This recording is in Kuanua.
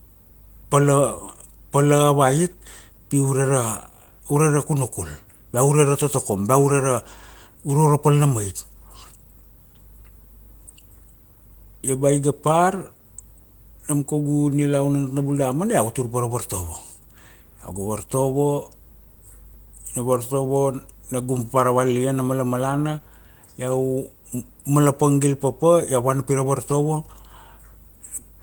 pala, pala ava ik pi ure ra, ure ra kunukul ba ure ra totokom ba ure ra uro ra pal na mait. Io ba ig par, nam kaugu nilaun na nat na bul damana, iau ga tur pa ra vartovo, iau ga vartovo, ina vartovo, ina guma pa ara ravalian a malamalana, iau malapang gil papa, iau vana pi ra vartovo,